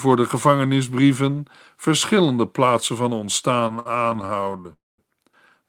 voor de gevangenisbrieven verschillende plaatsen van ontstaan aanhouden.